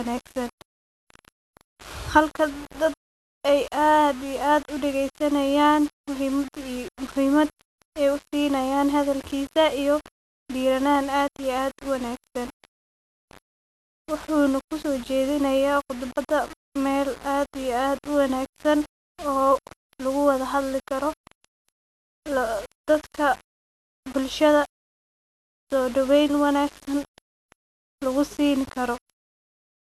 wanagsan ,halka dad ay aad iyo aad u dageysanayan waxey hadalkisa ay muhimad u sinayan iyo dhiranan aad iyo aad u wanagsan wuxuna kuso jedinaya khudbada meel aad iyo aad u wanagsan lagu wadha hadli karo dadka bulshada so daweyn wanagsan lagu sini karo.